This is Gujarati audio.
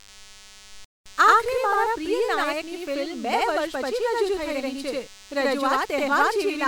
આખરે મારા પ્રિય નાયકની ફિલ્મ બે વર્ષ પછી રજૂ થઈ રહી છે, રજૂઆત તહેવાર જેવી